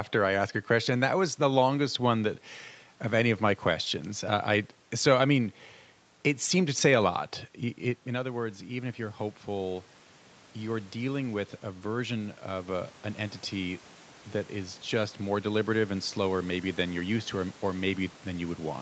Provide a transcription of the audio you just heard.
after I ask a question. That was the longest one that of any of my questions. Uh, I so I mean, it seemed to say a lot. It, in other words, even if you're hopeful, you're dealing with a version of a, an entity that is just more deliberative and slower, maybe than you're used to, or, or maybe than you would